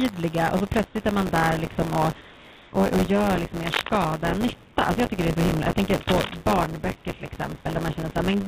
förtydliga och så plötsligt är man där liksom och och, och, gör liksom mer skada än nytta. Alltså jag tycker det är så himla... Jag tänker på barnböcker till exempel, där man känner så här, men